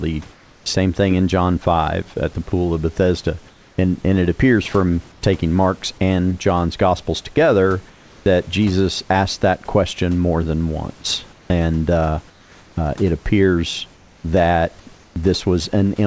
he same thing in john 5 at the pool of bethesda and and it appears from taking mark's and john's gospels together that jesus asked that question more than once and uh, uh, it appears that this was an